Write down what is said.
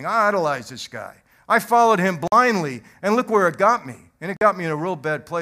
I idolize this guy. I followed him blindly, and look where it got me. And it got me in a real bad place.